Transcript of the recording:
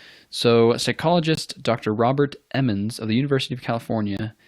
So, psychologist Dr. Robert Emmons of the University of California